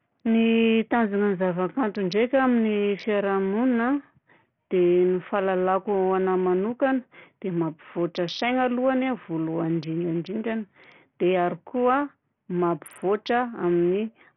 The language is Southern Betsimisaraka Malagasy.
Ny tanjonan'ny zavakanto ndraika amin'ny fiarahamonina dia, ny fahalalako anahy manokagna, dia mampivoatra saigna alohany a voalohany indrindrandrindrany, dia ary koa mampivoatra amin'ny